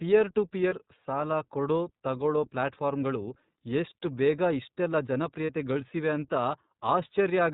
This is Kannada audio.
ಪಿಯರ್ ಟು ಪಿಯರ್, ಸಾಲ ಕೊಡೋ, ತಗೋಳೋ ಪ್ಲಾಟ್ಫಾರ್ಮ್ಗಳು ಎಷ್ಟ್ ಬೇಗ ಇಷ್ಟೆಲ್ಲ ಜನಪ್ರಿಯತೆ ಗಳ್ಸಿವೆ ಅಂತ ಆಶ್ಚರ್ಯ